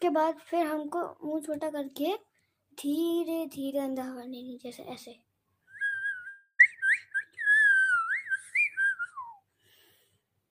बाद फिर हमको मुंह छोटा करके धीरे धीरे अंदर हवा लेनी जैसे ऐसे